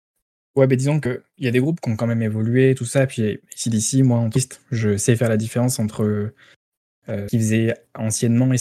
Ouais, ben disons qu'il y a des groupes qui ont quand même évolué, tout ça. Puis ici, d'ici, moi, en tant puriste, je sais faire la différence entre euh, qu'ils faisaient anciennement et